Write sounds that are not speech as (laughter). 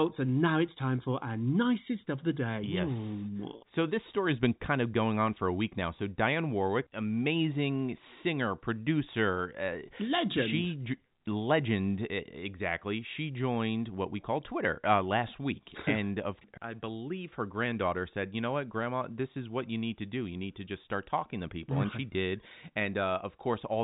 And now it's time for our nicest of the day. Yes. So this story has been kind of going on for a week now. So Dionne Warwick, amazing singer, producer, uh, legend. She legend exactly. She joined what we call Twitter uh, last week, (laughs) and of I believe her granddaughter said, "You know what, Grandma, this is what you need to do. You need to just start talking to people," and she did. And uh, of course, all